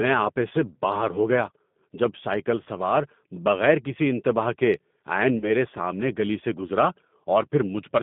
آپے سے باہر ہو گیا جب سائیکل سوار بغیر کسی انتباہ کے عین میرے سامنے گلی سے گزرا اور پھر مجھ پر